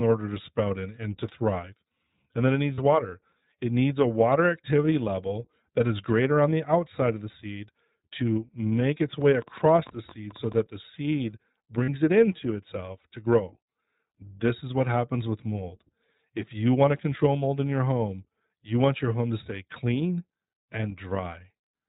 order to sprout and, and to thrive. And then it needs water. It needs a water activity level that is greater on the outside of the seed to make its way across the seed so that the seed brings it into itself to grow. This is what happens with mold. If you want to control mold in your home, you want your home to stay clean and dry.